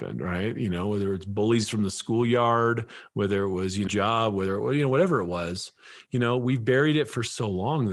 right? You know, whether it's bullies from the schoolyard, whether it was, you job, whether, it, you know, whatever it was, you know, we've buried it for so long